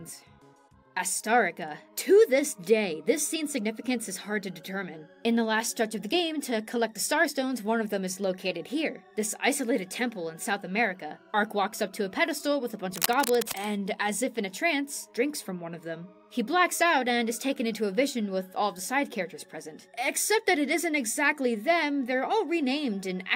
Astarica. To this day, this scene's significance is hard to determine. In the last stretch of the game, to collect the Starstones, one of them is located here, this isolated temple in South America. Ark walks up to a pedestal with a bunch of goblets and, as if in a trance, drinks from one of them. He blacks out and is taken into a vision with all the side characters present. Except that it isn't exactly them, they're all renamed and